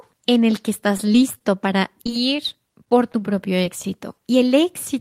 en el que estás listo para ir por tu propio éxito. Y el éxito